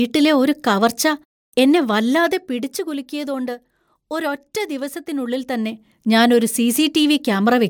വീട്ടിലെ ഒരു കവർച്ച എന്നെ വല്ലാതെ പിടിച്ചുകുലുക്കിയതോണ്ട് ഒരൊറ്റ ദിവസത്തിനുള്ളിൽത്തന്നെ ഞാൻ ഒരു സി.സി.ടി.വി. ക്യാമറ